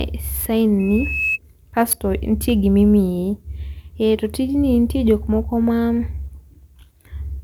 sign ni kasto nitie gimi imiyi . To tijni nitie jok moko,